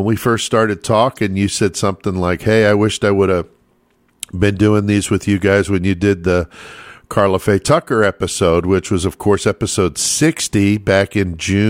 we first started talking. You said something like, "Hey, I wished I would have been doing these with you guys when you did the Karla Faye Tucker episode, which was, of course, episode 60 back in June